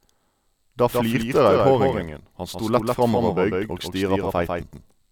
Da flirte raudhåringen; han sto lett framoverbøygd og stira på feiten.